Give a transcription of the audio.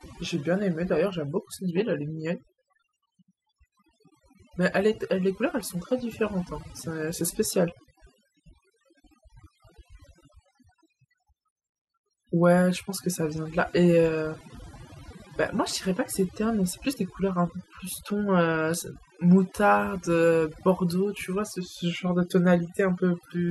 J'ai bien aimé d'ailleurs, j'aime beaucoup cette ville, elle est mignonne. Mais elle est, elle- les couleurs, elles sont très différentes, hein. C'est c'est spécial. Ouais, je pense que ça vient de là. Et euh, bah, moi, je dirais pas que c'est terne, mais c'est plus des couleurs un peu plus ton euh, c'est- moutarde, euh, bordeaux, tu vois, ce, ce genre de tonalité un peu plus.